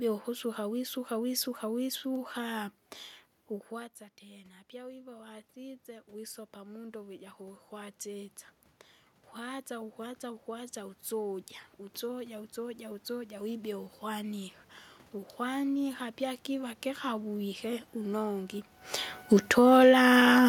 ukusuka wisuka wisuka wisuka. Uwasa tena, apya wiva wasise wisopa mundovo ijakukwassisa, kwaza ukwaza ukwaza usuja, usuja usuja usuja wibea ukwanika, ukwanika pya akiva kikawike unongi utola,